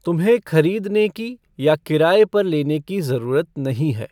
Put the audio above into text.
तुम्हे खरीदने की या किराये पर लेने की जरूरत नहीं है।